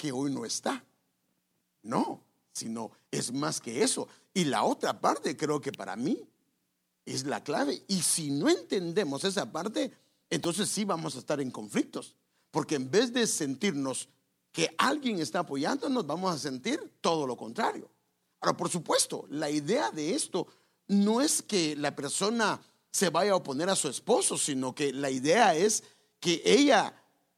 que hoy no está. No, sino es más que eso. Y la otra parte creo que para mí es la clave. Y si no entendemos esa parte, entonces sí vamos a estar en conflictos. Porque en vez de sentirnos que alguien está apoyándonos, vamos a sentir todo lo contrario. Ahora, por supuesto, la idea de esto no es que la persona se vaya a oponer a su esposo, sino que la idea es que ella